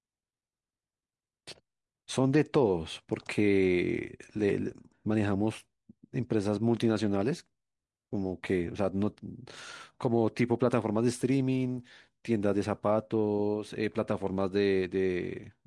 Son de todos, porque le, le- manejamos empresas multinacionales, como que, o sea, no, como tipo plataformas de streaming, tiendas de zapatos, eh, plataformas de, de,